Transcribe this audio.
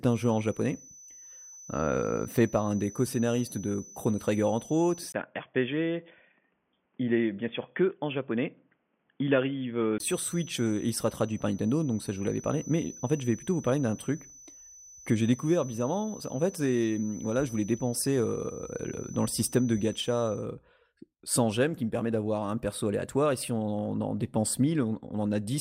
un jeu en japonais, euh, fait par un des co-scénaristes de Chrono Trigger entre autres, c'est un RPG. Il est bien sûr que en japonais. Il arrive sur Switch et il sera traduit par Nintendo, donc ça je vous l'avais parlé. Mais en fait, je vais plutôt vous parler d'un truc que j'ai découvert bizarrement. En fait, voilà, je voulais dépenser dans le système de gacha 100 gemmes qui me permet d'avoir un perso aléatoire. Et si on en dépense 1000, on, en a 10,